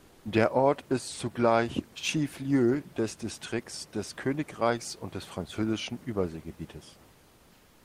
Der Ort ist zugleich Chef-lieu des Distrikts, des Königreichs und des französischen Überseegebiets.